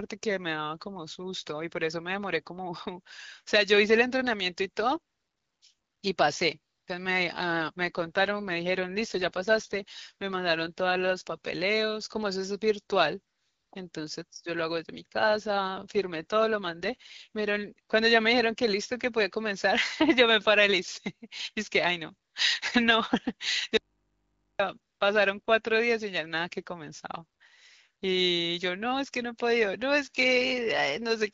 parte que me daba como susto y por eso me demoré como, o sea, yo hice el entrenamiento y todo y pasé. Entonces me, ah, me contaron, me dijeron, listo, ya pasaste, me mandaron todos los papeleos, como eso es virtual. Entonces yo lo hago desde mi casa, firmé todo, lo mandé. Me dijeron- cuando ya me dijeron que listo, que podía comenzar, yo me paralicé. Y es que, ay no, no, yo sea, pasaron cuatro días y ya nada que comenzaba. Y yo, no, es que no he podido, no, es que eh, no sé